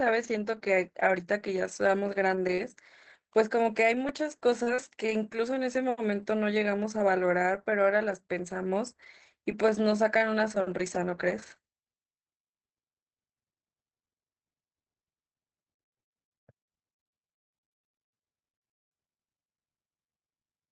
sabes, siento que ahorita que ya somos grandes, pues como que hay muchas cosas que incluso en ese momento no llegamos a valorar, pero ahora las pensamos y pues nos sacan una sonrisa, ¿no crees?